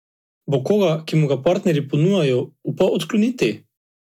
Bo koga, ki mu ga partnerji ponujajo, upal odkloniti?